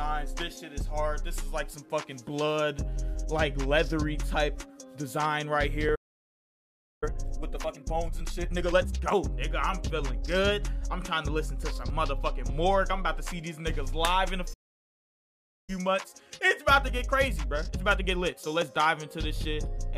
designs. This shit is hard. This is like some fucking blood, like leathery type design right here with the fucking bones and shit, nigga. Let's go, nigga. I'm feeling good. I'm trying to listen to some motherfucking morgue. I'm about to see these niggas live in a few months. It's about to get crazy, bro. It's about to get lit. So let's dive into this shit and let's go.